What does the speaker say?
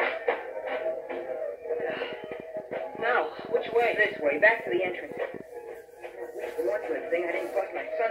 Now, which way? This way. Back to the entrance. one good thing, I didn't bust my